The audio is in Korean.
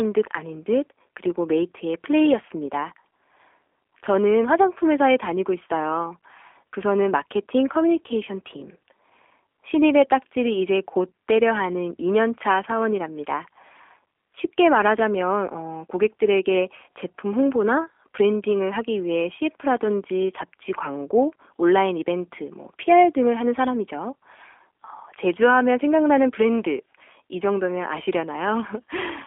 듯 아닌 듯 그리고 메이트의 플레이였습니다. 저는 화장품 회사에 다니고 있어요. 부서는 마케팅 커뮤니케이션 팀. 신입의 딱지를 이제 곧 때려 하는 2년차 사원이랍니다. 쉽게 말하자면 어, 고객들에게 제품 홍보나 브랜딩을 하기 위해 CF라든지 잡지 광고, 온라인 이벤트, 뭐 PR 등을 하는 사람이죠. 어, 제주하면 생각나는 브랜드, 이 정도면 아시려나요?